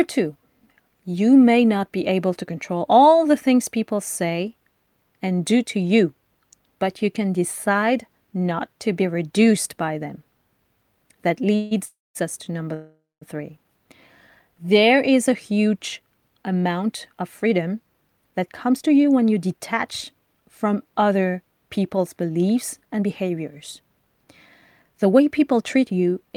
two, you may not be able to control all the things people say and do to you, but you can decide not to be reduced by them. That leads us to number three. There is a huge amount of freedom that comes to you when you detach from other people's beliefs and behaviors. The way people treat you